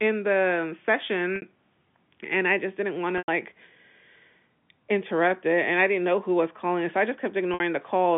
in the session and I just didn't want to like interrupt it and I didn't know who was calling. So I just kept ignoring the calls